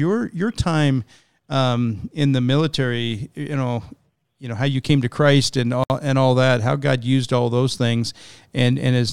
your your time um, in the military, you know, you know how you came to Christ and all, and all that, how God used all those things, and and has